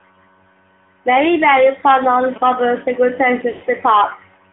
Mary married Colonel Robert Singleton McClintock,